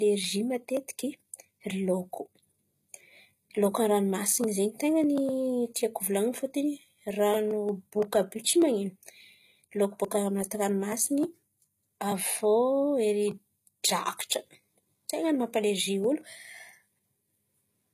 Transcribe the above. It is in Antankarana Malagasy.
alergy matetiky: ry laoko, laoko an-ranomasin̈y zen̈y matetiky tiako volan̈in̈y fôton̈y ran̈o boka àby io tsy man̈ino. Laoko bôkà anaty ranomasin̈y, avô ery drakatra ten̈a mampa alergy olo